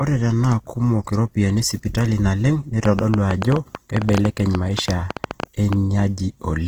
ore tenaakumok iropiyiani esipitali naleng neitodolu ajo keibelekeny maisha einaaji